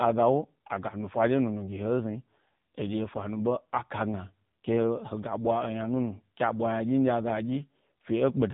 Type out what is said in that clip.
aza’wo aga nufa dye nunu gi he’zni eɗye aga ɗyi fi e kpeda